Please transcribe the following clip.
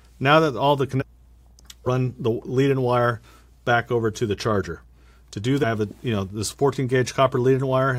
Now that all the connections run the lead in wire back over to the charger. To do I have a, you know, this 14 gauge copper lead in wire